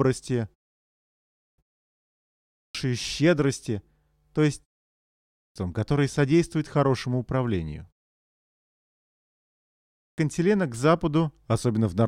великодушию, щедрости, то есть к качествам, которые содействуют хорошему управлению. И кантилена к западу, особенно в